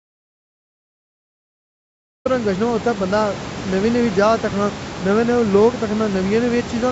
تورن گشنہ اوتھے بندہ نوی نوی جا تکنا، نوے نوے لوگ تکنا، نویاں نویاں چیزاں